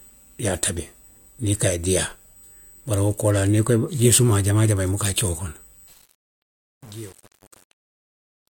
I ye a tabi. Niŋ i ko a ye diiyaa. Bari wo koolaa niŋ i ko, jii sumaa jamaa jamaa i buka a ke wo kono. Jio kono i buka a ke wo kono. Mee i ka